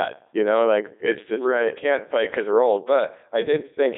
You know, like it's just right. can't fight because we're old. But I did think